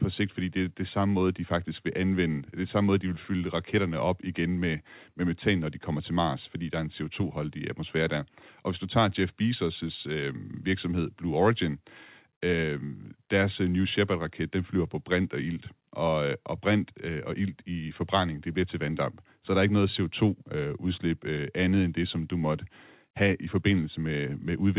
på sigt, fordi det er det samme måde, de faktisk vil anvende. Det er samme måde, de vil fylde raketterne op igen med, med metan, når de kommer til Mars, fordi der er en CO2-holdig atmosfære der. Og hvis du tager Jeff Bezos' øh, virksomhed Blue Origin, øh, deres øh, New Shepard-raket, den flyver på brint og ilt og, og brint øh, og ilt i forbrænding, det bliver til vanddamp. Så der er ikke noget CO2-udslip øh, øh, andet end det, som du måtte have i forbindelse med, med